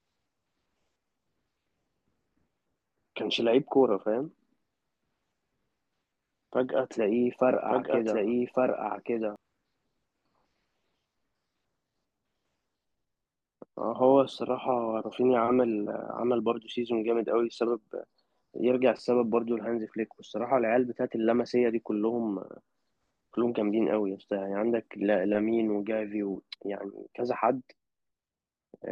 كانش لعيب كوره فاهم فجاه تلاقيه فرقع كده آه، هو الصراحه رافينيا عمل عمل برضه سيزون جامد قوي السبب يرجع السبب برضه لهانز فليك والصراحه العيال بتاعت اللمسيه دي كلهم كلهم جامدين قوي يا اسطى يعني عندك لا- لامين وجافي و... يعني كذا حد